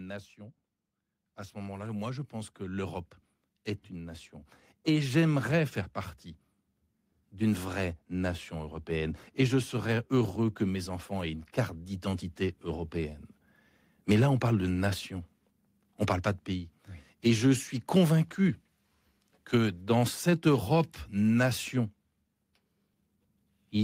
nation, à ce moment-là, moi je pense que l'Europe est une nation et j'aimerais faire partie d'une vraie nation européenne, et je serais heureux que mes enfants aient une carte d'identité européenne. Mais là, on parle de nation, on ne parle pas de pays. Et je suis convaincu que dans cette Europe-nation, il